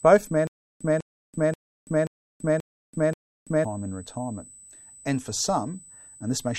both men time in retirement. And for some, and this may